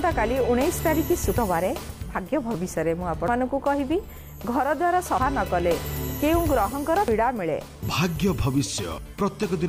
କାଲି ଉଣେଇଶ ତାରିଖ ଶୁକ୍ରବାର ଭାଗ୍ୟ ଭବିଷ୍ୟରେ ମୁଁ ଆପଣମାନଙ୍କୁ କହିବି ଘରଦ୍ୱାର ସଫା ନକଲେ କେଉଁ ଗ୍ରହଙ୍କର ପୀଡ଼ା ମିଳେ ଭାଗ୍ୟ ଭବିଷ୍ୟ ପ୍ରତ୍ୟେକ ଦିନ